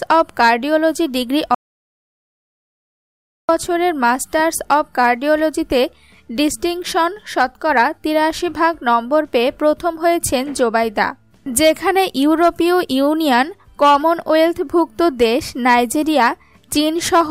of cardiology degree বছরের masters of কার্ডিওলজিতে distinction শতকরা তিরাশি ভাগ নম্বর পেয়ে প্রথম হয়েছেন জোবাইদা যেখানে ইউরোপীয় ইউনিয়ন কমনওয়েলথভুক্ত দেশ নাইজেরিয়া চীনসহ